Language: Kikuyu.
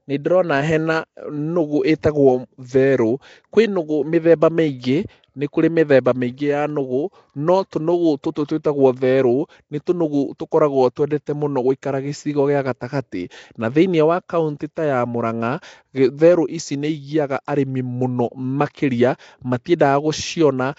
nĩ ndĩrona hena nũgũ ĩtagwo therũ. Kwĩ nũgũ mĩthemba mĩingĩ ya nũgũ no tũnũgũ tũtũ twĩtagwo therũ, nĩ tũnũgũ twendete mũno gũikara gĩcigo gĩa gatagatĩ. Na thĩiniĩ wa kaũntĩ ta ya Mũranga, therũ ici nĩ igiaga arĩmi mũno makĩrĩa,